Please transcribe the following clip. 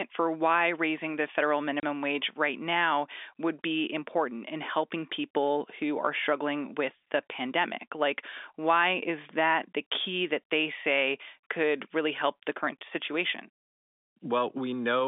for why raising the federal minimum wage right now would be important in helping people who are struggling with the pandemic? Like, why is that the key that they say could really help the current situation? Well, we know